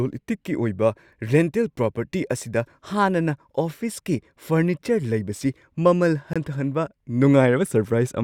ꯂꯂꯣꯟ-ꯏꯇꯤꯛꯀꯤ ꯑꯣꯏꯕ rental property ꯑꯁꯤꯗ ꯍꯥꯟꯅꯅ ꯑꯣꯐꯤꯁꯀꯤ ꯐꯔꯅꯤꯆꯔ ꯂꯩꯕꯁꯤ ꯃꯃꯜ ꯍꯟꯊꯍꯟꯕ ꯅꯨꯡꯉꯥꯏꯔꯕ ꯁꯔꯄ꯭ꯔꯥꯏꯁ